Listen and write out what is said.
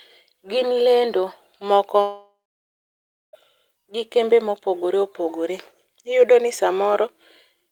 gin lendo moko gi kembe mopogore opogore. Iyudo ni samoro